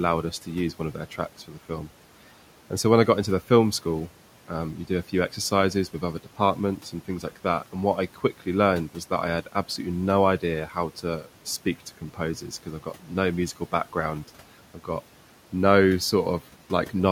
allowed us to use one of their tracks for the film. And so when I got into the film school, um, you do a few exercises with other departments and things like that. And what I quickly learned was that I had absolutely no idea how to speak to composers because I've got no musical background. I've got no sort of like